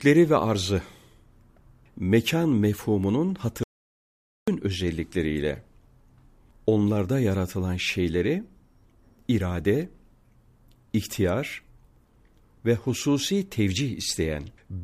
Gökleri ve arzı, mekan mefhumunun hatırlattığı bütün özellikleriyle onlarda yaratılan şeyleri irade, ihtiyar ve hususi tevcih isteyen